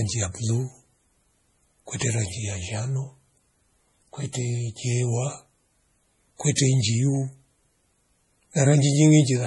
Renjia ya blu, kwete rangi ya njano, kwete kiewa, kwete injiu na rangi jingi jira